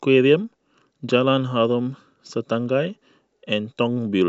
Aquarium Jalan Harom Setangkai and Tong